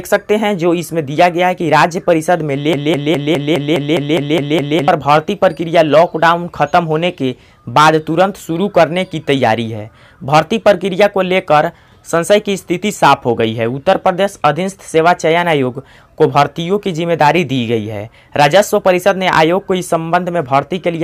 सकते हैं जो इसमें दिया गया है कि राज्य परिषद में लेखपाल पर भर्ती प्रक्रिया लॉकडाउन खत्म होने के बाद तुरंत शुरू करने की तैयारी है भर्ती प्रक्रिया को लेकर संशय की स्थिति साफ हो गई है उत्तर प्रदेश अधीनस्थ सेवा चयन आयोग को भर्तियों की जिम्मेदारी दी गई है राजस्व परिषद ने आयोग को इस संबंध में भर्ती के लिए